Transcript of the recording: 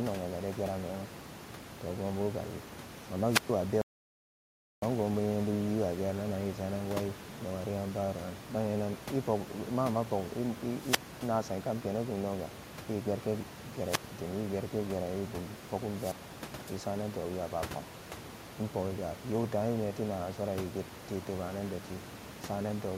annog mamede geran mema togobu kage amma wiwewa bebwa buman gobu yedug wiwa gerananan esanan wai newriyan baroran manyenan epok ma'ama pog e-e-enasan kamkana zum donga e bengen gera tuni e berken geran e bum bogum sanan towiaba pong inpo ega yautan emeti nagasoran e gi teteupanan deti sanan to